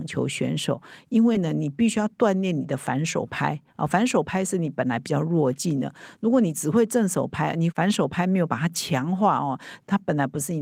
球选手。因为呢，你必须要锻炼你的反手拍啊，反手拍是你本来比较弱技能。如果你只会正手拍，你反手拍没有把它强化哦，它本来不是你